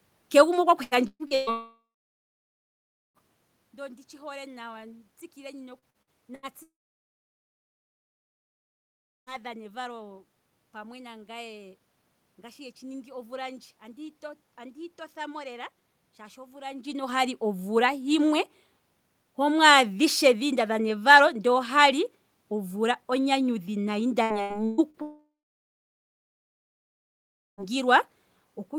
keshe gumwe okwa kuthandjeko ike nde ondi tshi hole, tsikileni, naa tsikile taya dhana evalo pamwe nangaye ngaashi yetshi ningi omvula ndji, andi andi hi tothamo lela, shaashi omvula ndjino okwali omvula himwe, homwaa dhishe nda dhana evalo. ndele ohali omvula onyanyudhi nayi nda nyanyukwa ningilwa, okutya